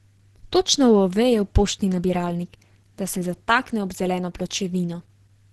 Točno v Ovejev poštni nabiralnik, da se zatakne ob zeleno pločevino.